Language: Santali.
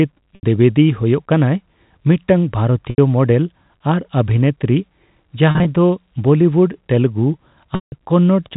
ᱫᱤᱵᱮᱫᱤ ᱦᱳᱭᱚᱜ ᱠᱟᱱᱟᱭ ᱢᱤᱫᱴᱟᱝ ᱵᱷᱟᱨᱚᱛᱤᱭᱚ ᱢᱚᱰᱮᱞ ᱟᱨ ᱚᱵᱷᱤᱱᱮᱛᱨᱤ ᱡᱟᱦᱟᱸᱭ ᱫᱚ ᱵᱚᱞᱤᱣᱩᱰ, ᱛᱮᱞᱮᱜᱩ ᱠᱚᱱᱱᱚᱲ